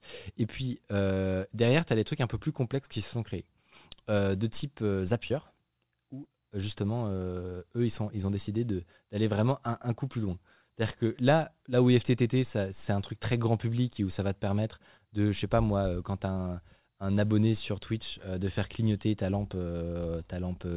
Et puis derrière, tu as des trucs un peu plus complexes qui se sont créés, de type Zapier, où justement, eux, ils, sont, ils ont décidé d'aller vraiment un, coup plus loin. C'est-à-dire que là, là où ça c'est un truc très grand public et où ça va te permettre de, je sais pas moi, quand tu un, un abonné sur Twitch, de faire clignoter ta lampe, ta lampe